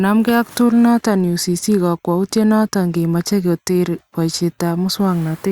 Konamkee ak tool noton UCC- kakwautyet noton kemache koteeer boisyeetab musoknotet